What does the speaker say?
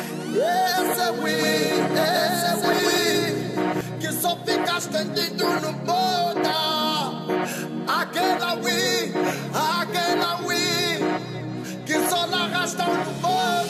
Esse é we, esse é we, que só fica estendido no bota.